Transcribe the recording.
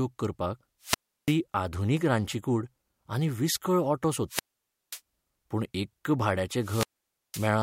करपाक आधुनीक रांदची कूड आनी विसकळ ओटो सोदतां पूण एक्क भाड्याचें मेळना